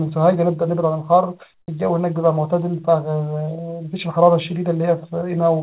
من سوهاج هنبدا نبعد عن الحر الجو هناك بيبقى معتدل فمفيش الحراره الشديده اللي هي في هنا وفي